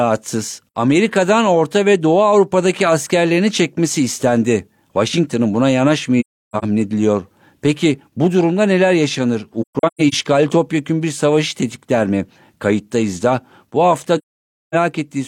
rahatsız. Amerika'dan Orta ve Doğu Avrupa'daki askerlerini çekmesi istendi. Washington'ın buna yanaşmayacağı tahmin ediliyor. Peki bu durumda neler yaşanır? Ukrayna işgali topyekun bir savaşı tetikler mi? Kayıttayız da bu hafta merak ettiği